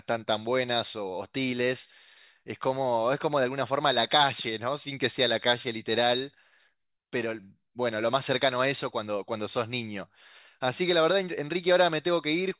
están tan buenas o hostiles, es como, es como de alguna forma la calle, ¿no? Sin que sea la calle literal pero bueno, lo más cercano a eso cuando, cuando sos niño. Así que la verdad, En- Enrique, ahora me tengo que ir,